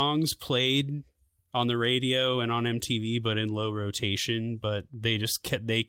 songs played on the radio and on MTV, but in low rotation. But they just kept they